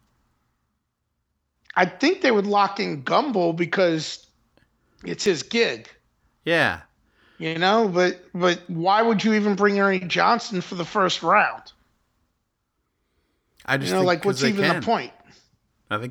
I think they would lock in Gumbel because it's his gig. Yeah. You know, but but why would you even bring Ernie Johnson for the first round? I just you know, like what's even can. the point? I think